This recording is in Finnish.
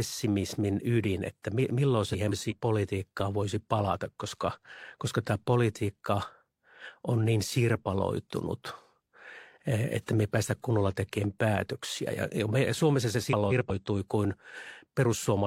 pessimismin ydin, että milloin se siihen politiikkaan voisi palata, koska, koska tämä politiikka on niin sirpaloitunut, e, että me ei päästä kunnolla tekemään päätöksiä. Ja me, Suomessa se sirpaloitui, kun perussuomalaiset